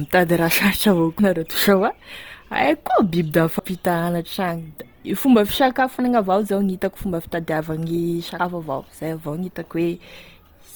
mitady raha sarotry avao koa anareo ty sa hoa, aia koa biby da mifampita anatry agny, fa gne fomba fisakafoanagny avao zao gn'hitako fomba fitadiavagny sakafo avao zay gn'itako hoe